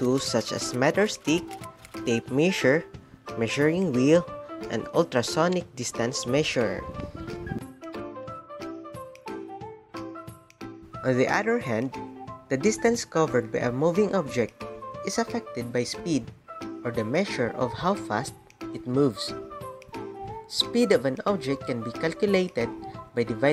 tools such as meter stick, tape measure, measuring wheel, and ultrasonic distance measure. On the other hand, the distance covered by a moving object is affected by speed or the measure of how fast it moves. Speed of an object can be calculated by dividing